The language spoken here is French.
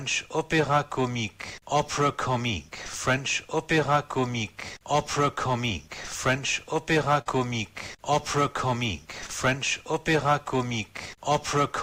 opéra comique, opera comique, French opéra comique, opera comique, French opéra comique, opera comique, French opéra comique, opera